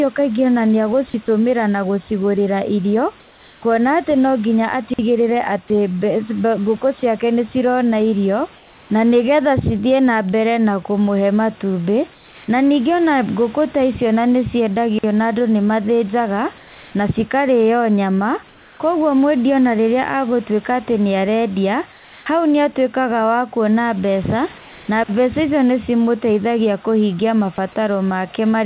kaingĩ nĩ agũcitũmĩra na gũcigũrĩra irio, kũona atĩ no nginya atigĩrĩre atĩ ngũkũ ciake nĩ cirona irio, na nĩ getha cithiĩ na mbere na kũmũhe matumbĩ. Na nyingĩ ona ngũkũ ta icio ona nĩ ciendagio na andũ nĩ mathĩnjaga, na cikarĩo nyama, koguo mwendia ona rĩrĩa agũtuĩka atĩ nĩ arendia, hau nĩ atuĩkaga wa kuona mbeca, na mbeca icio nĩ cimũteithagia kũhingia mabataro make marĩa